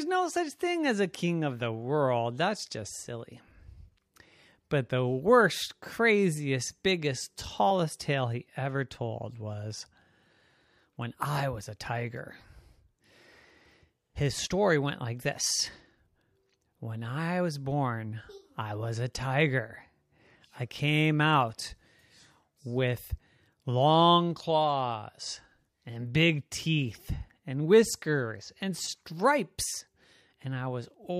no such thing as a king of the world, that's just silly. But the worst, craziest, biggest, tallest tale he ever told was when I was a tiger. His story went like this When I was born, I was a tiger. I came out with long claws and big teeth and whiskers and stripes. And I was